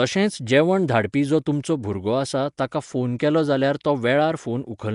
तशेंच जेवण धाडपी जो तुमचो भुरगो आसा ताका फोन केलो जाल्यार तो वेळार फोन उखलना.